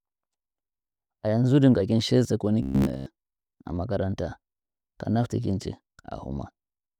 ayam zudɨngakin shiye zɚkonikin nɚɚ a makaranta ka naftikinchi a hɨmwa